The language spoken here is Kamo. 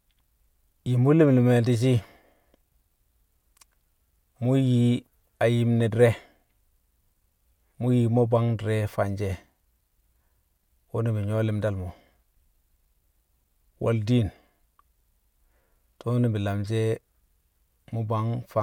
Yim wṵ li̱m li̱m e̱ di̱shi̱ mṵ yi a yim ne̱ di̱re̱ mṵ yi mṵ bwang di̱re̱ fanshe̱, wṵ ni̱bi̱ nyṵwo̱ li̱mdal mo̱. We̱l diin, tṵṵ ni̱bi̱ lamshi̱ e̱ mṵ bwang